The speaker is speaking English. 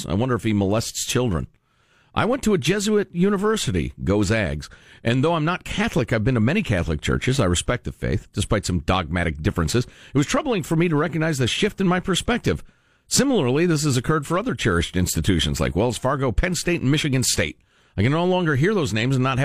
I wonder if he molests children. I went to a Jesuit university, go Zags. And though I'm not Catholic, I've been to many Catholic churches. I respect the faith, despite some dogmatic differences. It was troubling for me to recognize the shift in my perspective. Similarly, this has occurred for other cherished institutions like Wells Fargo, Penn State, and Michigan State. I can no longer hear those names and not have